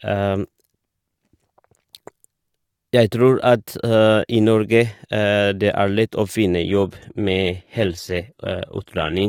Jeg tror at i Norge det er lett å finne jobb med helseutdanning.